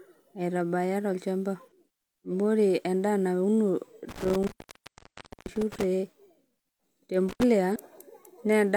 aitabaya tolchamba, amu ore endaa nauno impolea naa endaa